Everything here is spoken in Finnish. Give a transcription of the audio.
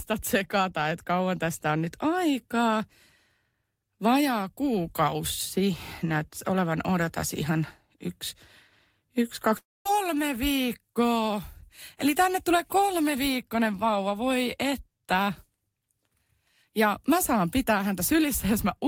tsekata, että kauan tästä on nyt aikaa. Vajaa kuukausi, näet olevan odotas ihan yksi, yksi, kaksi, kolme viikkoa. Eli tänne tulee kolme viikkonen vauva, voi että. Ja mä saan pitää häntä sylissä, jos mä